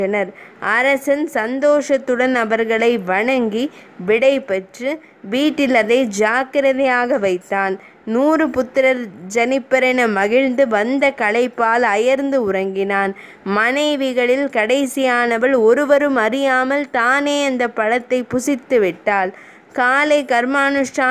என்றனர் அரசன் சந்தோஷத்துடன் அவர்களை வணங்கி விடை பெற்று வீட்டில் அதை ஜாக்கிரதையாக வைத்தான் நூறு புத்திரர் ஜனிப்பரென மகிழ்ந்து வந்த களைப்பால் அயர்ந்து உறங்கினான் மனைவிகளில் கடைசியானவள் ஒருவரும் அறியாமல் தானே அந்த பழத்தை புசித்து விட்டாள் காலை கர்மானுஷ்டானம்